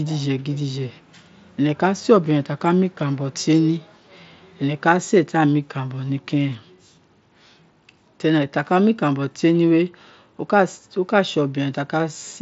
gidije gidije, ene ka se obe-eyen aka mu ikan ranbo tie ni e̱nẹ ka se ti a mu ikanranbo ne keren ti a ka mu ikanranbo tie ni we oka se obe-eyen ti a se